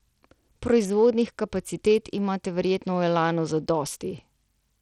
Proizvodnih kapacitet imate verjetno v Elanu zadosti ...